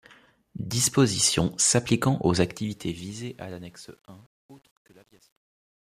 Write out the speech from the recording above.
Dispositions s'appliquant aux activités visées à l'annexe I autres que l'aviation.